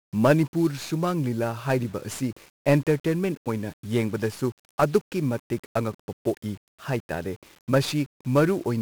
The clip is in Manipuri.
ꯃꯅꯤꯄꯨꯔ ꯁꯨꯃꯥꯡ ꯂꯤꯂꯥ ꯍꯥꯏꯔꯤꯕ ꯑꯁꯤ ꯏꯟꯇꯔꯇꯦꯟꯃꯦꯟ ꯑꯣꯏꯅ ꯌꯦꯡꯕꯗꯁꯨ ꯑꯗꯨꯛꯀꯤ ꯃꯇꯤꯛ ꯑꯉꯛꯄ ꯄꯣꯛꯏ ꯍꯥꯏꯇꯥꯔꯦ ꯃꯁꯤ ꯃꯔꯨꯑꯣꯏꯅ